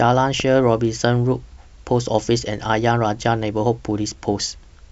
Jalan Shaer Robinson Road Post Office and Ayer Rajah Neighbourhood Police Post